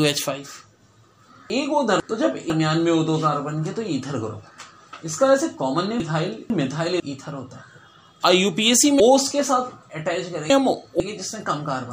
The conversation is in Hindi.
एच फाइव तो जब एक वो दरमियान में हो दो कार्बन के तो ईथर ग्रुप इसका वैसे common name methyl ethyl ether होता है और यूपीएससी में हम ओस के साथ अटैच करेंगे जिसमें कम कार्बन